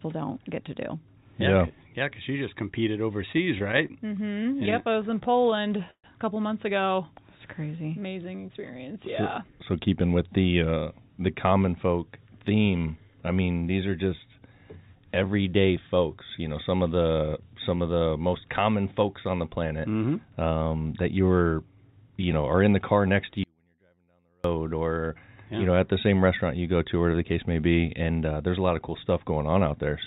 don't get to do. Yeah. Yeah, because you just competed overseas, right? Mm-hmm. Yep, I was in Poland a couple months ago. It's crazy. Amazing experience. Yeah. So, so keeping with the uh, the common folk theme, I mean, these are just everyday folks. You know, some of the some of the most common folks on the planet mm-hmm. um, that you were you know are in the car next to road, or yeah. you know at the same restaurant you go to, whatever the case may be. And uh, there's a lot of cool stuff going on out there.